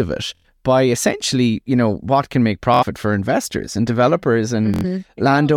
of it by essentially, you know, what can make profit for investors and developers and mm-hmm.